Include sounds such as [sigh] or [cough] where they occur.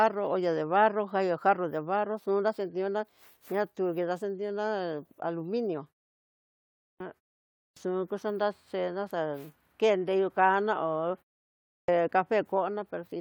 barro, olla barro, jayo jarro de borro, xuna tiuná ña tió ninda xhin tiuná al [hesitation] inió ajan, uxaxhion kutaxhena xa kenreyo kano ho cafe koná pero xi